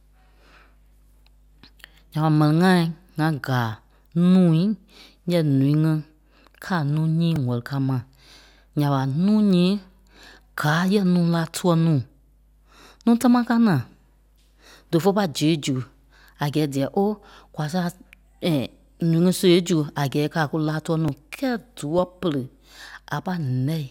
Ǹya ɓa m̀ɛni ŋai ŋa gàa nûui nyɛ ǹúui ŋí káa a núu ŋ̀wɛli káa ma, ǹya ɓa núu nyíi gáa yɛ̂ɛ núu láa tuɛ nuu. Núu táma káa na, dífe pâi ziɣêi zu a gɛ́ɛ dîɛ ó! kwa sâa ǹúui ŋí siɣêi zu a gɛ́ɛ é kɛ́ a kú láa tuɛ nuu. Kɛ́ɛ dua pere a pâi ǹɛ́i